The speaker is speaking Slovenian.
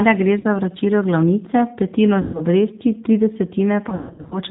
gre za vračilo glavnice, petino obresti, tri desetine pa za tekoče